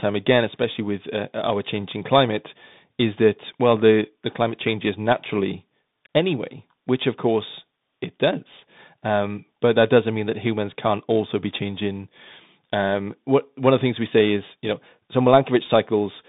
time again, especially with uh, our changing climate, is that well the the climate changes naturally anyway, which of course it does. Um, but that doesn't mean that humans can't also be changing. Um, what one of the things we say is, you know, so Milankovitch cycles